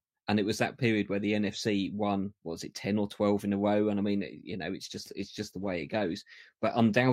And it was that period where the NFC won, was it ten or twelve in a row? And I mean, you know, it's just it's just the way it goes. But undoubtedly,